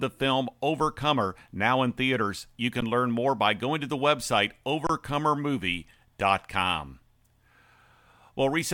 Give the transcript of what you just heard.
the film Overcomer, now in theaters. You can learn more by going to the website overcomermovie.com. Well, recently,